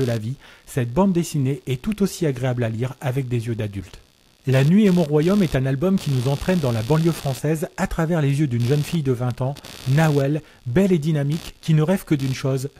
la vie, cette bande dessinée est tout aussi agréable à lire avec des yeux d'adultes. La Nuit et mon royaume est un album qui nous entraîne dans la banlieue française à travers les yeux d'une jeune fille de 20 ans, Nawel, belle et dynamique, qui ne rêve que d'une chose,